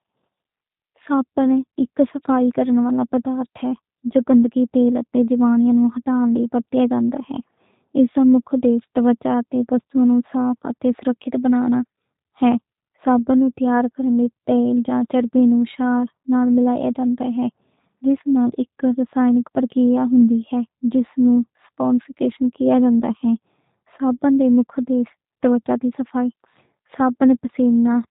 صابن اک صفائی کرن والا پدارَتھ ہے۔ جو گندگی، تیل تے جیواݨ نوں ہٹان لئی بڑھے جاندے ہن۔ اس دے مکھ مقصد توں توچھہ نوں صاف تے سرکشت بنانا ہے۔ صابن تیار کرن لئی تیل یا چربی نوں شار نال ملایا جاندا ہے۔ جس نال اک رسائنک پرکریا ہوندا ہے جس نوں سَپونِفیکیشن کہیا جاندا ہے۔ صابن دے مکھ مقصد توچھہ دی صفائی کرنی، پسینہ،